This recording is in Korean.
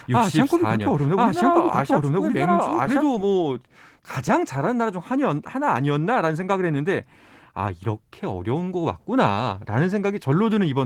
64년. 아, 아시안컵이 그렇게 어렵나? 우리나라 아시아 축구의 맹주? 그래도 뭐 가장 잘하는 나라 중 하나, 하나 아니었나라는 생각을 했는데 아, 이렇게 어려운 거맞구나라는 생각이 절로 드는 이번